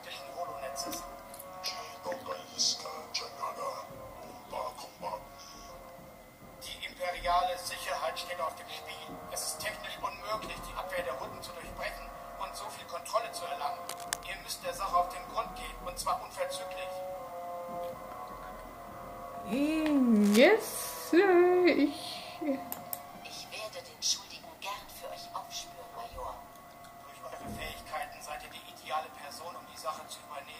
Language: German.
Holonetzes. Die imperiale Sicherheit steht auf dem Spiel. Es ist technisch unmöglich, die Abwehr der Hutten zu durchbrechen und so viel Kontrolle zu erlangen. Ihr müsst der Sache auf den Grund gehen, und zwar unverzüglich. Yes, hm, äh, ich...